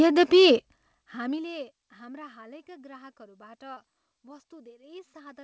यद्यपि, हामीले हाम्रा हालैका ग्राहकहरूबाट वस्तु धेरै साधारण